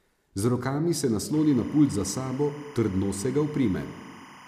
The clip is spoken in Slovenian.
Z rokami se nasloni na pult za sabo, trdno se ga oprime.